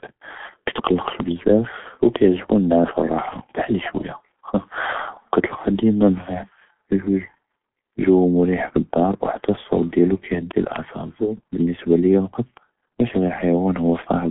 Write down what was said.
מא יתקלקש בזאף כיעג'בוני א־נעט'אפה ואלראחה, בחאלי שוייא האהא, ואכאתלקאה דימא מע א־לג'וג, אלג'ו מריח פי א־לדר, אוא חתה א־לסות תاعו מהדא' ל־לאעצאב, באלניסבה לי אלקט מאשי ע'יר חיואן צאחב